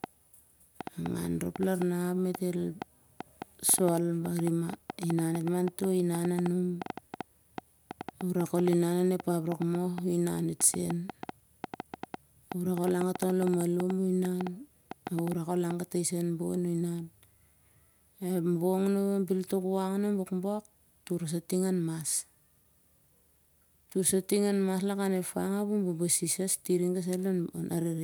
Angan rop lar na ap met el sol barim mah. inan on ep hap rakmoh uh inan it sen. uh rak ol han katong lon malum uh inan, uh rakol han katais an bon uh inan. ep bong na bel tok wang nu bobok, tur sah ting an mas. tur sah tim han bon lakan ep fang ap uh babasi sah rherhe,